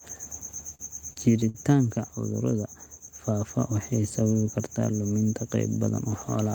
Jiritaanka cudurrada faafa waxay sababi kartaa luminta qayb badan oo xoolaha